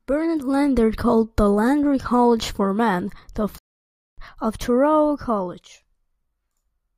Bernard Lander called the Lander College for Men the of Touro College.